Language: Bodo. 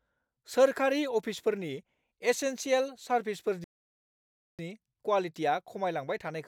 सोरखारि अफिसफोरनि एसेनसियेल सारभिसफोरनि क्वालिटिया खमायलांबाय थानायखौ